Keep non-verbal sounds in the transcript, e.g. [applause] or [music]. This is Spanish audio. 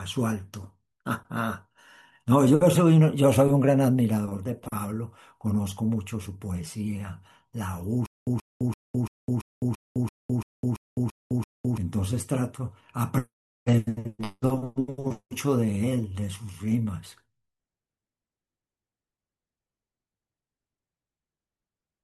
Basualto. [laughs] Ajá. No, yo soy, un- yo soy un gran admirador de Pablo, conozco mucho su poesía, la uso, entonces trato, aprendo mucho de él, de sus rimas.